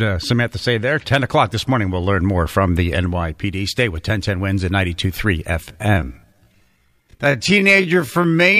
uh, Samantha say there, 10 o'clock this morning, we'll learn more from the NYPD. Stay with 1010 Wins at 92.3 FM. That teenager from Maine